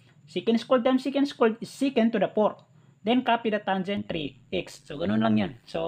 Secant squared times secant squared is secant to the 4. Then, copy the tangent 3x. So, ganun lang yun. So,